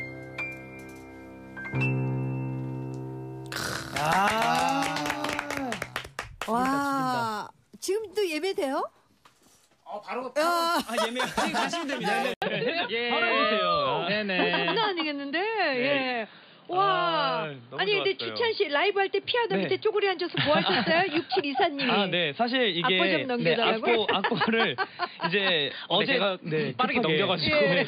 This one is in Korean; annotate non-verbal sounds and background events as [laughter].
아, 와, 지금도 예배돼요? 바로 아, [laughs] 아 예매 지 가시면 됩니다. 네, 네, 네. 예. 바로 해주세요. 네네. 예. 아, 어, 장난 아니겠는데. 예. 와. 아, 니 근데 좋았어요. 주찬 씨 라이브 할 때 피아노 네. 밑에 쪼그려 앉아서 뭐 하셨어요? 6724님이. [laughs] 아, 네. 사실 이게 악보 좀 넘겨달라고. 네, 악보 를 [laughs] 이제 어, 네, 어제 가 네, 빠르게 넘겨 가지고 예.